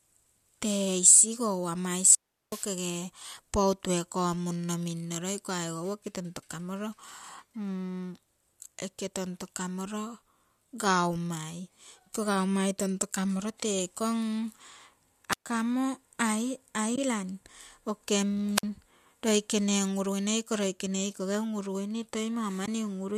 tee isigou, ama okege bou tue komunno minnoio iko aigou oke tonto kamoro, oke tonto kamoro kaumai, iko kaumai tontokamoro teko, akamo island oke loikene un-uruguine, iko loikene iko un-uruguine toi mau mani un-urui